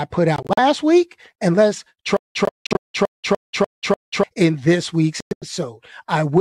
put out last week and let's try in this week's episode. I will